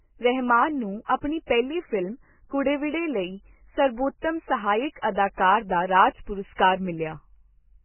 ਰਹਿਮਾਨ ਨੂੰ ਆਪਣੀ ਪਹਿਲੀ ਫ਼ਿਲਮ 'ਕੂਡੇਵਿਡੇ' ਲਈ ਸਰਬੋਤਮ ਸਹਾਇਕ ਅਦਾਕਾਰ ਦਾ ਰਾਜ ਪੁਰਸਕਾਰ ਮਿਲਿਆ।